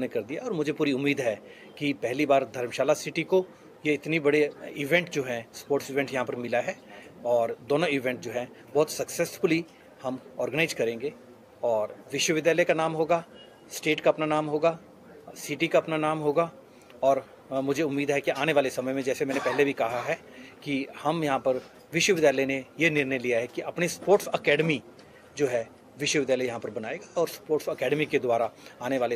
ने कर दिया और मुझे पूरी उम्मीद है कि पहली बार धर्मशाला सिटी को ये इतनी बड़े इवेंट जो हैं स्पोर्ट्स इवेंट यहाँ पर मिला है और दोनों इवेंट जो हैं बहुत सक्सेसफुली हम ऑर्गेनाइज करेंगे और विश्वविद्यालय का नाम होगा स्टेट का अपना नाम होगा सिटी का अपना नाम होगा और मुझे उम्मीद है कि आने वाले समय में जैसे मैंने पहले भी कहा है कि हम यहाँ पर विश्वविद्यालय ने ये निर्णय लिया है कि अपनी स्पोर्ट्स अकेडमी जो है विश्वविद्यालय यहाँ पर बनाएगा और स्पोर्ट्स अकेडमी के द्वारा आने वाले